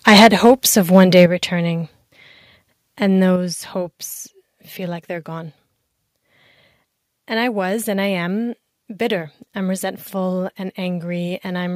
I had hopes of one day returning. And those hopes feel like they're gone. And I was, and I am, bitter. I'm resentful and angry, and I'm